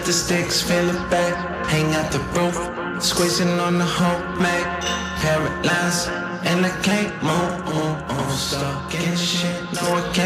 the sticks, feeling bad. Hang out the roof, squeezing on the homemade. Paralyzed, and I can't move, ooh, ooh. Stuck in the shit, no, I